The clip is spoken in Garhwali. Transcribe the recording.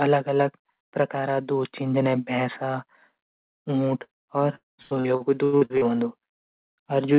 अलग अलग प्रकारा दूध छन भैंसा ऊंट सोया कू दूध भी हूंद। जू